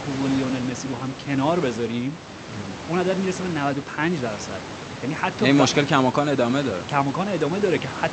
حقوق لیونل مسی رو هم کنار بذاریم اون عدد میرسه به 95 درصد یعنی حتی این یعنی مشکل کماکان ادامه داره کماکان ادامه داره که حتی